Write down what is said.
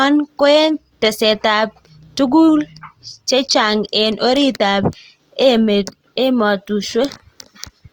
non koen tesetap tugul chenchang en orit ap emetushwek.